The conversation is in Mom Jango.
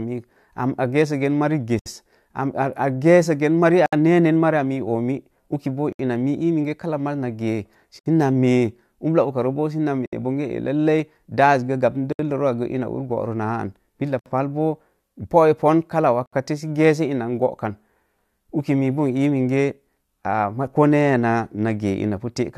miik, geesə gen ges, a gessə mari a nenen mari paka mik, ubla uka ree sə mee ubla uka ree boo se mee lailai da as gə gagben dello roo akgə ina ur booroon a an, billa pal pu a pun sə geese ina n gookan uki mii boo n i minge ko neya na gee ina pu tekan.